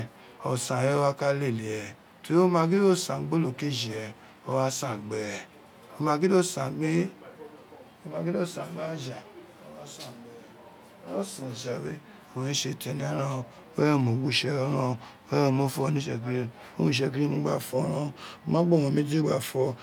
osan re wa ka kele e teni wo ma gin do san gbe glo keji re o wa san gbe re wo ma gin di o san gbe aja o wa san gbe re owun re tse tene ni oro were mo gutse ren o were mo fo nibitsekiri biri oritse gin owan mo nogba fo ren omo ma gba owun ometitie gba fo